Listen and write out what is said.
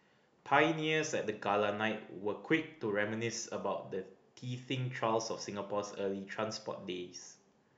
pioneers at the gala night were quick to reminisce about the teething trials of Singapore's early transport days